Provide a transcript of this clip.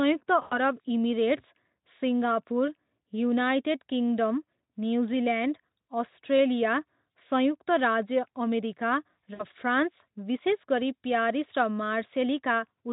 संयुक्त अरब Emirates, Singapore, United Kingdom, New Zealand, Australia, संयुक्त राज्य अमेरिका फ्रान्स, विशेष गरी प्यारिस र मार्सेलीका